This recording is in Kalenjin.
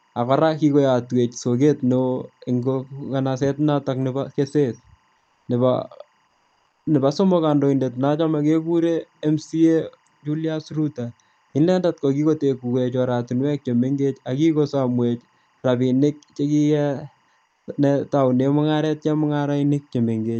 akora kikoyotwech soket neo eng kanaset noto nebo keses nebo somok kandoindet nachome kekure MCA Julius Ruto inendet ko kikotekwech oratinwek chemengech akokikosomwech rapinik chekikotoune mung'aret chemung'arainik chemengechen